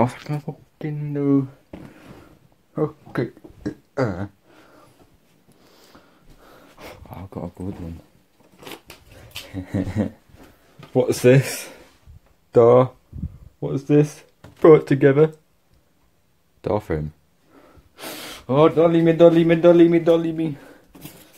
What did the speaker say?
else I can pull fucking know. Okay. Uh. I've got a good one. What's this? Dar. What's this? Brought together. Dolphin. Oh, don't leave me, don't leave me, don't leave me, don't leave me.